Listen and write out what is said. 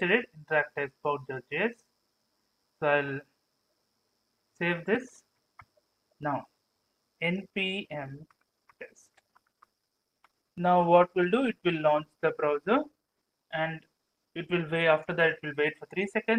it JS. so I'll save this now npm test now what will do it will launch the browser and it will wait after that it will wait for 3 seconds